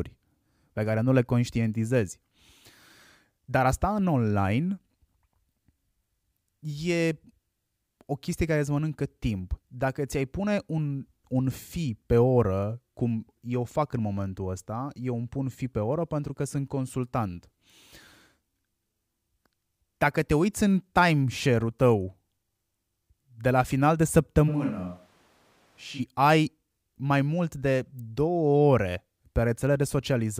pe care nu le conștientizezi. Dar asta în online e o chestie care îți mănâncă timp. Dacă ți-ai pune un un fi pe oră, cum eu fac în momentul ăsta, eu îmi pun fi pe oră pentru că sunt consultant. Dacă te uiți în timeshare-ul tău de la final de săptămână și ai mai mult de două ore pe rețele de socializare,